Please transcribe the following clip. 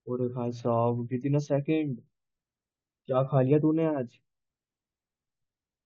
और भाई साहब विदिन अ सेकेंड क्या खा लिया तूने आज